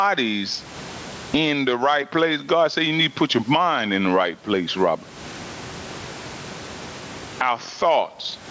bodies in the right place, God said you need to put your mind in the right place, Robert. Our thoughts,